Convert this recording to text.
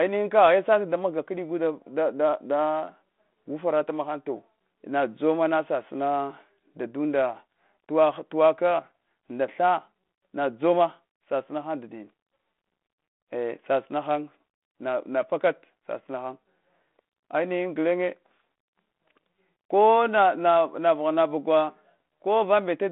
ainih kaghe sata ɗanghgama guda dada gu farata maham towa nadzomana sasina dadunda, tuwaka tuwoka, nda tha nadzoma sasin han dadin e-sasina han na pakad sasina han ainihin gulenye kon vaghan baghwa kovambete